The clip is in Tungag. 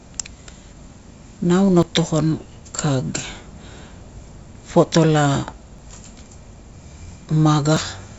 Nau no togon kag potol a maga